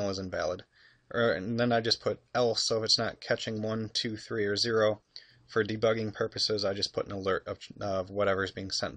is invalid. Or, and then I just put else, so if it's not catching one, two, three, or zero, for debugging purposes, I just put an alert of, of whatever is being sent